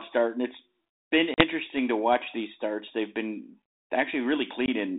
start, and it's been interesting to watch these starts. They've been actually really clean in